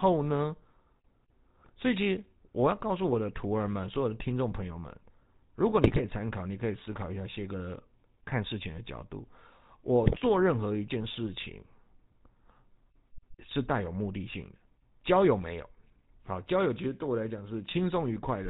后呢？所以，其实我要告诉我的徒儿们，所有的听众朋友们，如果你可以参考，你可以思考一下谢哥看事情的角度。我做任何一件事情是带有目的性的。交友没有好交友，其实对我来讲是轻松愉快的